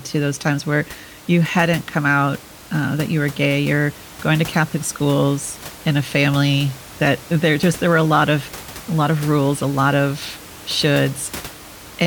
to those times where you hadn't come out uh, that you were gay. You're going to Catholic schools in a family that there just there were a lot of a lot of rules, a lot of shoulds,